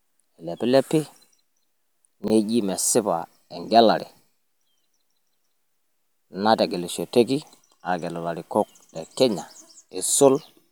eilepilepi neji mesipa egelare nategelekishoteki aagelu ilarikok le Kenya eisul